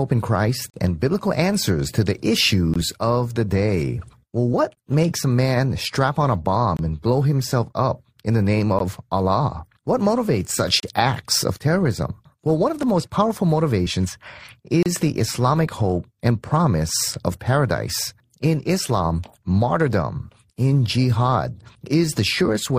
hope in Christ and biblical answers to the issues of the day. Well, what makes a man strap on a bomb and blow himself up in the name of Allah? What motivates such acts of terrorism? Well, one of the most powerful motivations is the Islamic hope and promise of paradise. In Islam, martyrdom in jihad is the surest